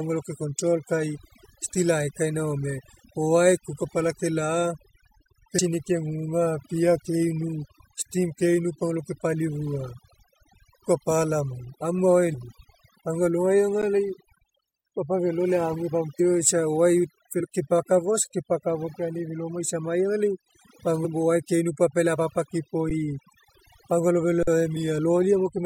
pagua alo ake control kai still aekaina gome o'oae kuku apala kela'a pentsini keguga pia keinu steam keinu pagua alo kepalifua kuku apala mo amu maoai elifu pagua alogai aga lai o'oae fe fekepakafo aga isa kepakafo kai lai felonai isanai aga lai pagua o'oae keinu puo lai apealai apapakipoi pagua alo felo emia loli gamo kemai